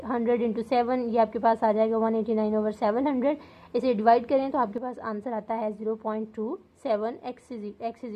hundred into seven ये आपके पास आ जाएगा one eighty nine over seven hundred इसे डिवाइड करें तो आपके पास आंसर आता है zero point two seven x is x is